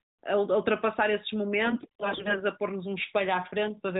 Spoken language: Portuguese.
a ultrapassar esses momentos, às vezes a pôr-nos um espelho à frente para